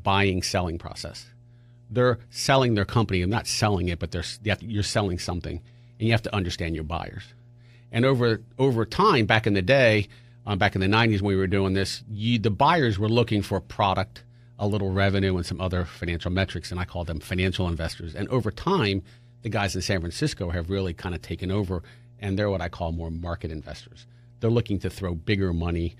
buying selling process. They're selling their company. I'm not selling it, but they're you're selling something, and you have to understand your buyers. And over over time, back in the day, um, back in the 90s when we were doing this, you, the buyers were looking for product, a little revenue, and some other financial metrics, and I call them financial investors. And over time, the guys in San Francisco have really kind of taken over, and they're what I call more market investors they're looking to throw bigger money